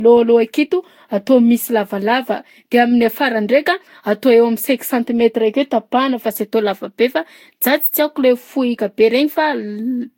alôhalôha aketo atao misy lavalava de amin'ny afara ndraika atao eo am'cinq centimètres akeo tapahana fa sy atao lavabe fa za tsy tiako le fohika be regny fa l-